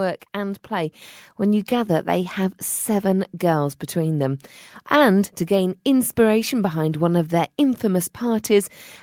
work and play. When you gather, they have seven girls between them. And to gain inspiration behind one of their infamous parties,